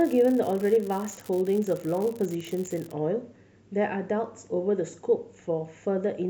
given the already vast holdings of long positions in oil there are doubts over the scope for further